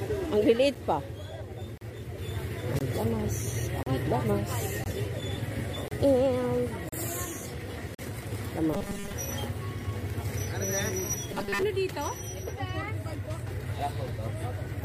ang liliit pa. Lamas, damit lamas. And lamas. Magkano dito?